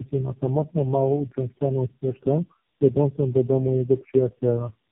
na samotną, mało uczęszczaną ścieżkę, wiodącą do domu jego przyjaciela."